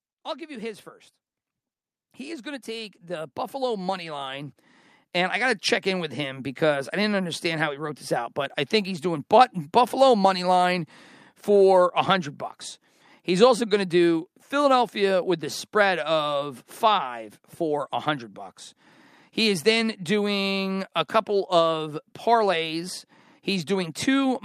I'll give you his first. He is going to take the Buffalo money line, and I got to check in with him because I didn't understand how he wrote this out, but I think he's doing but Buffalo money line for a hundred bucks. He's also going to do Philadelphia with the spread of five for a hundred bucks. He is then doing a couple of parlays. He's doing two